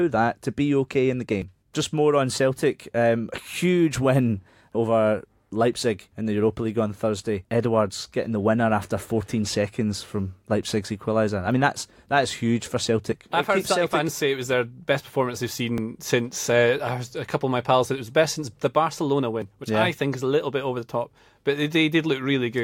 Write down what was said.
that to be okay in the game. Just more on Celtic. Um, huge win over Leipzig in the Europa League on Thursday. Edouard getting the winner after 14 seconds from Leipzig's equaliser. I mean, that's that is huge for Celtic. I've it heard Celtic fans say it was their best performance they've seen since uh, a couple of my pals said it was best since the Barcelona win, which yeah. I think is a little bit over the top. But they, they did look really good.